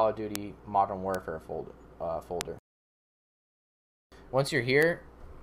of Duty Modern Warfare folder. Uh, once you're here,